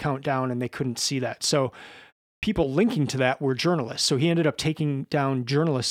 account down and they couldn't see that so people linking to that were journalists so he ended up taking down journalists